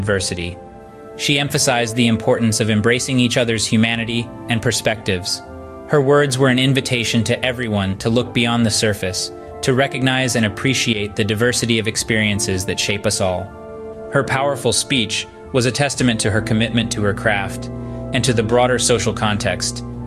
adversity. She emphasized the importance of embracing each other's humanity and perspectives. Her words were an invitation to everyone to look beyond the surface, to recognize and appreciate the diversity of experiences that shape us all. Her powerful speech was a testament to her commitment to her craft and to the broader social context